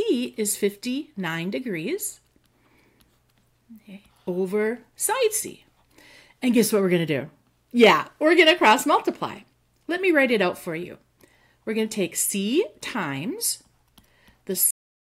C is 59 degrees okay, over side C. And guess what we're going to do? Yeah, we're going to cross multiply. Let me write it out for you. We're going to take C times the sine